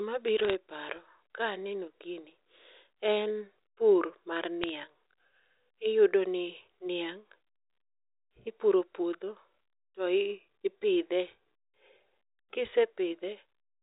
Gimabiro e paro ka aneno gini en pur mar niang' iyudoni niang' ipuro puodho to ipidhe kisepidhe,